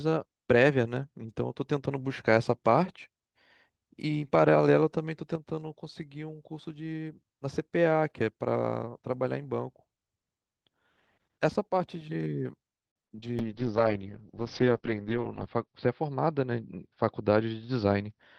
coisa prévia, né? Então eu tô tentando buscar essa parte e em paralelo eu também tô tentando conseguir um curso de na CPA, que é para trabalhar em banco. Essa parte de, de design, você aprendeu na fac... você é formada, né, em faculdade de design.